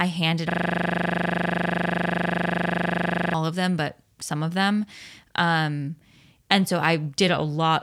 I handed all of them, but some of them. Um, and so I did a lot,